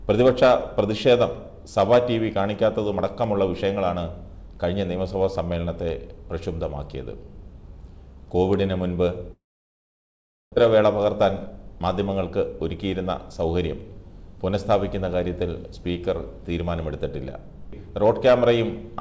പ്രതിപക്ഷ പ്രതിഷേധം സഭാ ടി വി കാണിക്കാത്തതുമടക്കമുള്ള വിഷയങ്ങളാണ് കഴിഞ്ഞ നിയമസഭാ സമ്മേളനത്തെ പ്രക്ഷുബ്ധമാക്കിയത് കോവിഡിന് മുൻപ് ചോദ്യോത്തരവേള പകർത്താൻ മാധ്യമങ്ങൾക്ക് ഒരുക്കിയിരുന്ന സൗകര്യം പുനഃസ്ഥാപിക്കുന്ന കാര്യത്തിൽ സ്പീക്കർ തീരുമാനമെടുത്തിട്ടില്ല റോഡ് ക്യാമറയും